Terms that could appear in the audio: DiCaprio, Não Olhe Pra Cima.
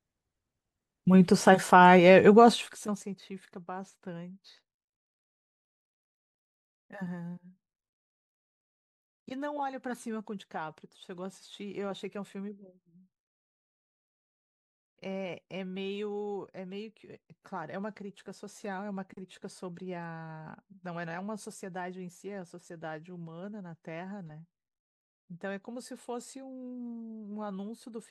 Muito sci-fi. É, eu gosto de ficção científica bastante. Aham. E Não Olhe Pra Cima com o DiCaprio. Tu chegou a assistir? Eu achei que é um filme bom. É, é meio, é meio que, é claro, é uma crítica social, é uma crítica sobre a, não é, não é uma sociedade em si, é a sociedade humana na Terra, né? Então é como se fosse um, um anúncio do fim